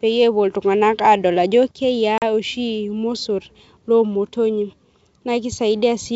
pee epoo ltung'anak adol ajoo keiyau sii mosoor lo motonyi. Naa keisaidia sii